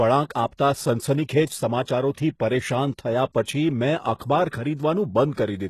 વળાંક આપતા સનસનીખેજ સમાચારોથી પરેશાન થયા પછી મેં અખબાર ખરીદવાનું બંધ કરી